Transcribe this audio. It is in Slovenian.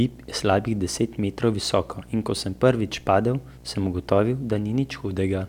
gib je slabih deset metrov visoko, in ko sem prvič padel, sem ugotovil, da ni nič hudega.